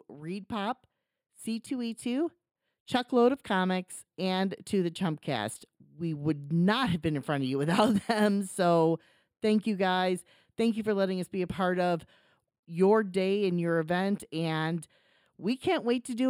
ReedPop, C2E2, Chuckload of Comics, and to the Chumpcast. We would not have been in front of you without them. So thank you guys. Thank you for letting us be a part of your day and your event. And we can't wait to do